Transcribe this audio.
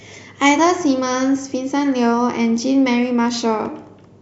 Ida Simmons Vincent Leow and Jean Mary Marshall